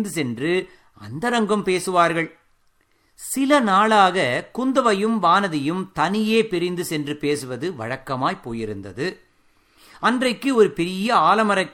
சென்று அந்தரங்கம் பேசுவார்கள் சில நாளாக குந்தவையும் வானதியும் தனியே பிரிந்து சென்று பேசுவது வழக்கமாய் போயிருந்தது அன்றைக்கு ஒரு பெரிய ஆலமரக்கிளையில்